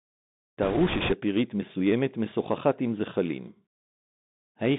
תארו ששפירית מסוימת משוחחת עם זחלים. היי